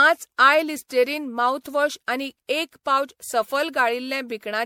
पांच आय Listerine mouthwash आनी एक पाउच सफल गाळिल्लें भिकणाचें